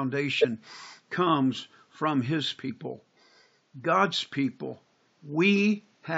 foundation comes from His people, God's people. We